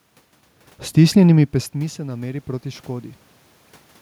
S stisnjenimi pestmi se nameri proti škodi.